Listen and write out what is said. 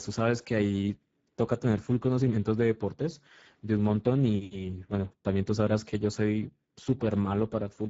tú sabes que ahí toca tener full conocimientos de deportes, de un montón y, y, bueno, también tú sabrás que yo soy súper malo para el fútbol,